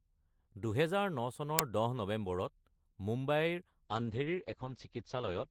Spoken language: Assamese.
২০০৯ চনৰ ১০ নৱেম্বৰত মুম্বাইৰ আন্ধেৰীৰ এখন চিকিৎসালয়ত